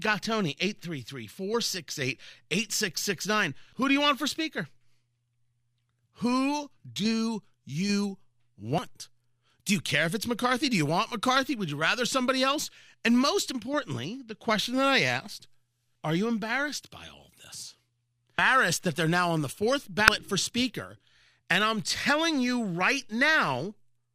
got Tony, 833 468 8669. Who do you want for speaker? Who do you want? Do you care if it's McCarthy? Do you want McCarthy? Would you rather somebody else? And most importantly, the question that I asked are you embarrassed by all of this? Embarrassed that they're now on the fourth ballot for speaker. And I'm telling you right now,